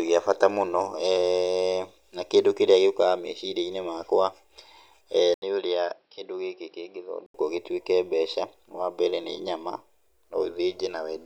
gĩa bata mũno, eeh na kĩndũ kĩrĩa gĩũkaga meciria-inĩ makwa e nĩ ũrĩa kĩndũ gĩkĩ kĩngĩthondekwo gĩtũike mbeca , wambere nĩ nyama , no ũthĩnje na wendie